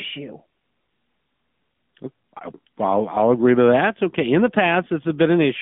issue. Oh, I'll, I'll agree to that. Okay. In the past, this has been an